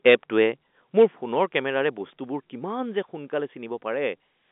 এপটোৱে মোৰ ফোনৰ কেমেৰাৰে বস্তুবোৰ কিমান যে সোনকালে চিনিব পাৰে